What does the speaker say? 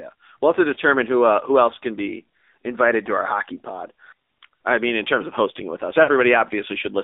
yeah, we'll have to determine who uh, who else can be invited to our hockey pod. I mean, in terms of hosting it with us, everybody obviously should